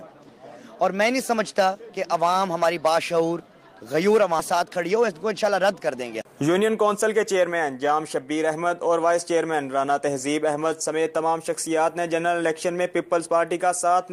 ہے اور میں نہیں سمجھتا کہ عوام ہماری باشعور غیور عوام ساتھ کھڑی ہو اس کو انشاءاللہ رد کر دیں گے یونین کونسل کے چیئرمین جام شبیر احمد اور وائس چیئرمین رانا تہذیب احمد سمیت تمام شخصیات نے جنرل الیکشن میں پیپلز پارٹی کا ساتھ